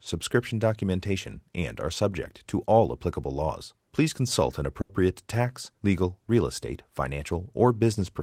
subscription documentation, and are subject to all applicable laws. Please consult an appropriate tax, legal, real estate, financial, or business